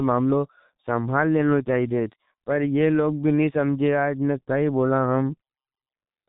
मामलों संभाल लेना जायेच। यह लोग भी न्ही समझे आज क्या बोला हम।